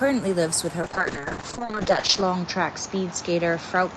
currently lives with her partner, former Dutch long track speed skater Frouke